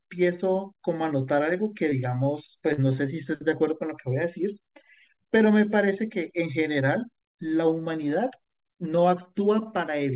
empiezo como a notar algo que, digamos, pues no sé si estés de acuerdo con lo que voy a decir, Pero me parece que en general la humanidad no actúa para